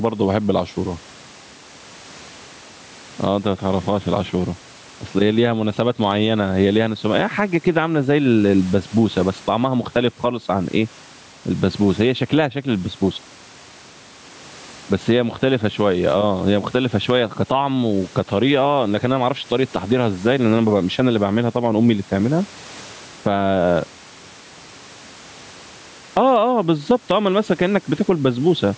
برضو بحب العاشوره اه انت ما تعرفهاش العاشوره اصل هي ليها مناسبات معينه هي ليها نسمة هي حاجه كده عامله زي ال- البسبوسه بس طعمها مختلف خالص عن ايه البسبوسه هي شكلها شكل البسبوسه بس هي مختلفه شويه اه هي مختلفه شويه كطعم وكطريقه لكن انا ما اعرفش طريقه تحضيرها ازاي لان انا ببقى- مش انا اللي بعملها طبعا امي اللي بتعملها ف اه اه بالظبط اه ملمسها كانك بتاكل بسبوسه